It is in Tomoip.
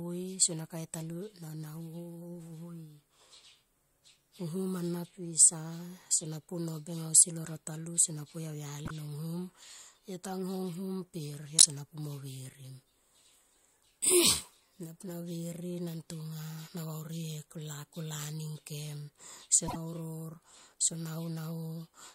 hoi na hohoi nghum ana pisa sona pa nobeng ausi lo ra talu sona poe auyali lo nghum yo tamlo nghum per sona mo virim napu na viri na tonga na vauri e lakulani ngkem so urur sona ho na ho